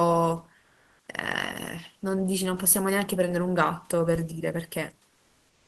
eh, non dici, non possiamo neanche prendere un gatto per dire, perché